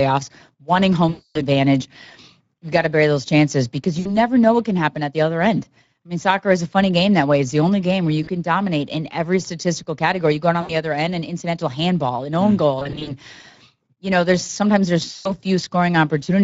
playoffs, wanting home advantage, you've got to bury those chances because never know what can happen at the other end. I mean, soccer is a funny game that way. It's the only game where you can dominate in every statistical category. You go on the other end, an incidental handball, an own mm. goal. I mean, you know, there's sometimes there's so few scoring opportunities